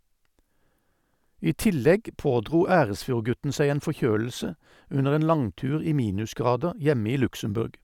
I tillegg pådro Eresfjord-gutten seg en forkjølelse under en langtur i minusgrader hjemme i Luxembourg.